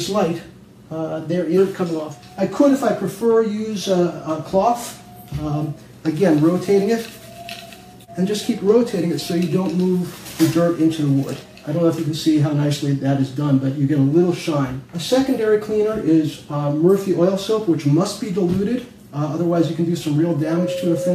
this light, uh, there dirt coming off. I could, if I prefer, use a, a cloth, um, again, rotating it, and just keep rotating it so you don't move the dirt into the wood. I don't know if you can see how nicely that is done, but you get a little shine. A secondary cleaner is uh, Murphy oil soap, which must be diluted. Uh, otherwise, you can do some real damage to a finish,